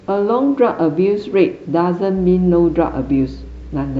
a long drug abuse rate doesn't mean no drug abuse nonetheless